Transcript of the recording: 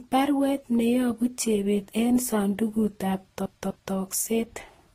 baruet neyobu Chebet en sandugut ab tokset